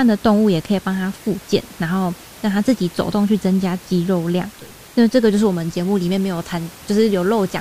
的动物也可以帮他复健，然后让他自己走动去增加肌肉量。对，那这个就是我们节目里面没有谈，就是有漏讲